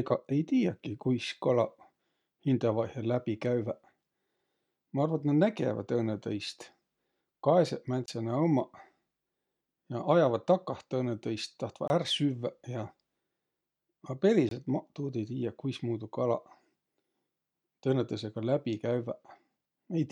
Egaq ei tiiäki, kui kalaq hindävaihõl läbi käüväq. Ma arva, et nä nägeväq tõõnõtõist. Kaesõq, määntseq nä ummaq ja ajavaq takah tõõnõtõist, tahtvaq ärq süvväq ja. A periselt maq tuud ei tiiäq, kuismuudu kalaq tõõnõtõõsõga läbi käüväq. Ei